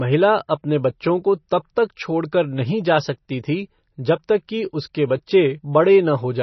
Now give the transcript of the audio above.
महिला अपने बच्चों को तब तक छोड़ कर नहीं जा सकती थी जब तक कि उसके बच्चे बड़े न हो